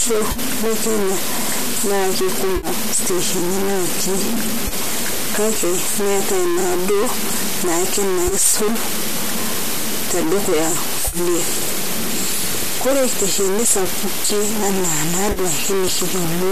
le Kenya naa kekumook siteshonii natii kakii neetai nadoo naake naisuul te dukuya kulee. Ore siteshoni sapuki ana ana duake nikiyeelo